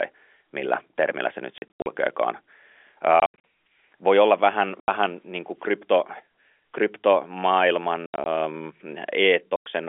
– millä termillä se nyt sitten kulkeekaan. Ää, ähm, voi olla vähän, vähän niin kuin krypto, kryptomaailman äm, eetoksen